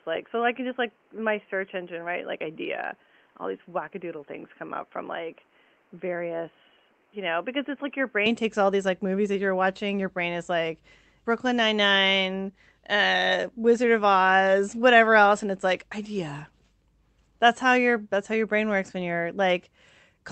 like so, I can just like my search engine, right? Like idea. All these wackadoodle things come up from like various you know, because it's like your brain takes all these like movies that you're watching. Your brain is like Brooklyn Nine Nine, uh, Wizard of Oz, whatever else, and it's like idea. That's how your that's how your brain works when you're like